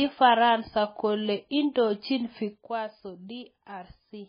Ufaransa kole indochin vikwaso DRC